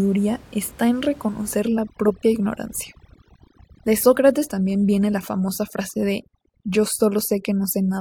sabiduría está en reconocer la propia ignorancia. De Sócrates también viene la famosa frase de yo solo sé que no sé nada.